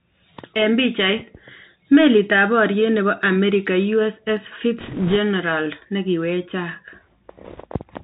en Pichait: melit ap parieet nepo amerika USS Fitzgerald negiwechag